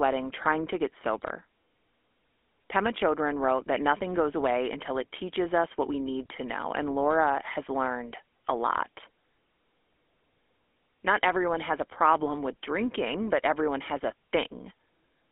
wedding trying to get sober. Pema Chodron wrote that nothing goes away until it teaches us what we need to know, and Laura has learned a lot. Not everyone has a problem with drinking, but everyone has a thing.